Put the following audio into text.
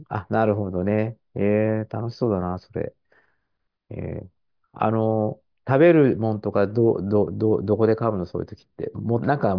あ、なるほどね。えー、楽しそうだな、それ。えー、あの、食べるもんとか、ど、ど、ど、どこで買うの、そういう時って。もう、なんか